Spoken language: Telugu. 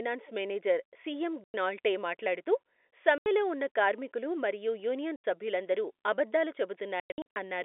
ఫైనాన్స్ మేనేజర్ సిఎం గ్నాల్టే మాట్లాడుతూ, సమ్మెలో ఉన్న కార్మికులు మరియు యూనియన్ సభ్యులందరూ అబద్ధాలు చెబుతున్నారని అన్నారు.